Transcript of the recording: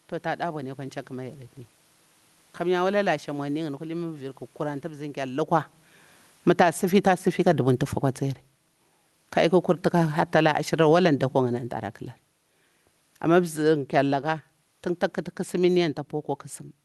toh ta dabuni akwa ncha kumayarni, kamye walah washi money ngani mah vir kura ati bzichrri lukwa matah sifi ta sifi ka dubu hufu akwa siyari ka ƙu kurit haltaka ashirari wala au daku ngani anti tarahari. Ama bzinkyar laka tin ta ƙuti ƙusimni ati tah vukwa puwa kwa ƙusim.